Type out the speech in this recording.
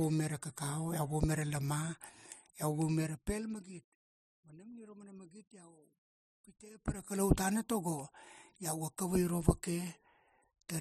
vaume ra kakau, iau vaume ra lama, iau vaume ra pel magit. Ma nam ia ra mana magit iau, pite pa ra Kalau tana tago, iau ga kap vairop vake, tara